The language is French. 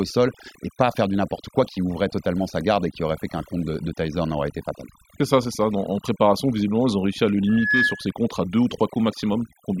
sol et pas faire du n'importe quoi qui ouvrait totalement sa garde et qui aurait fait qu'un compte de, de Tyson aurait été fatal. C'est ça, c'est ça. en préparation, visiblement, ils ont réussi à le limiter sur ses contres à deux ou trois coups maximum.